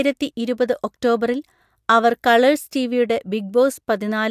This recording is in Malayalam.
ഇരുപത് ഒക്ടോബറിൽ അവർ കളേഴ്‌സ് ടിവിയുടെ ബിഗ് ബോസ് പതിനാലിൽ